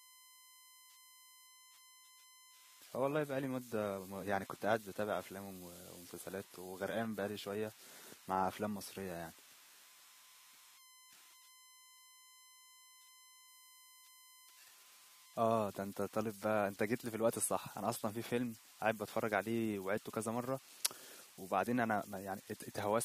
اه والله بقالي مدة م- يعني كنت قاعد بتابع افلام و- ومسلسلات وغرقان بقالي شوية مع افلام مصرية يعني اه ده انت طالب بقى انت جيت لي في الوقت الصح انا اصلا في فيلم قاعد بتفرج عليه وعدته كذا مرة وبعدين انا ما- يعني ات- اتهوست